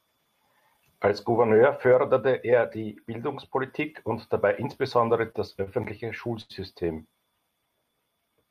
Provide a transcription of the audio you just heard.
Als Gouverneur förderte er die Bildungspolitik und dabei insbesondere das öffentliche Schulsystem.